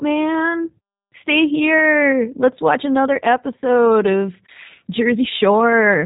man. Stay here. Let's watch another episode of Jersey Shore.